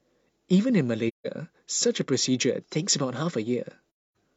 even in Malaysia such a procedure takes about half a year